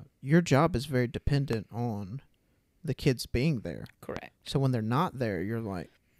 your job is very dependent on the kids being there. Correct. So when they're not there, you're like,